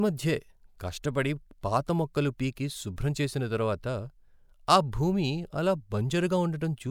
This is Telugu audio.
మధ్యే కష్టపడి పాత మొక్కలు పీకి శుభ్రం చేసిన తరువాత ఆ భూమి ఆలా బంజరుగా ఉండటం